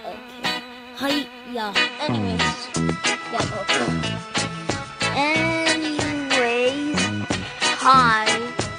okay hi yeah anyways yeah okay. anyways hi